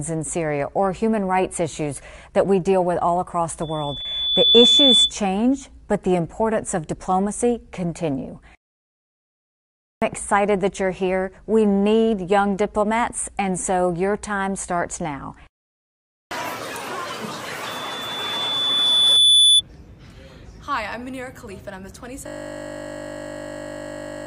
in Syria or human rights issues that we deal with all across the world, the issues change, but the importance of diplomacy continue. I'm excited that you're here. We need young diplomats, and so your time starts now. Hi, I'm Munira Khalif and I'm the